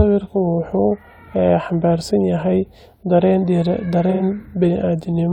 Sawirku wuxuu xambaarsan yahay dareen bini’aadantinimo